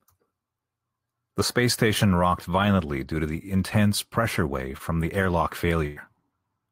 The space station rocked violently due to the intense pressure wave from the airlock failure.